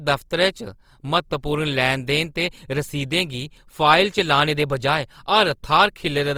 दफतरै च म्हत्तवपूर्ण लैन-देन ते रसीदें गी फाइलें च लाने दे बजाए हर थाह्‌र खिल्लरे